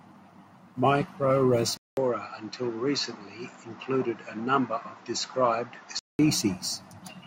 "Microrasbora", until recently, included a number of described species.